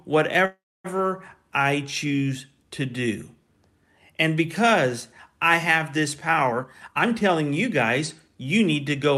whatever I choose to do. And because I have this power, I'm telling you guys, you need to go